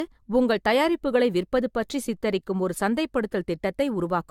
உங்கள் தயாரிப்புகளை விற்பது பற்றிச் சித்தரிக்கும் ஒரு சந்தைப்படுத்தல் திட்டத்தை